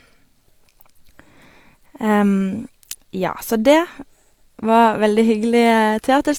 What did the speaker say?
Ja, så det var veldig hyggelig teaterstykke.